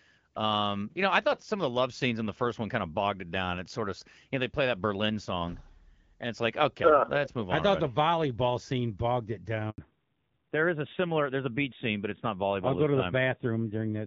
Um, you know, I thought some of the love scenes in the first one kind of bogged it down. It's sort of you know they play that Berlin song, and it's like okay, uh, let's move on. I thought already. the volleyball scene bogged it down. There is a similar. There's a beach scene, but it's not volleyball. I'll go to time. the bathroom during that.